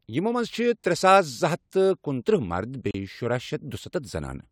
یِمو مَنٛز چھ ترٚےٚ ساس زٕ ہتھ تہٕ کنترٕٛہہ مرد بیٚیہ شراہ شتھ دُستتھ زنانہٕ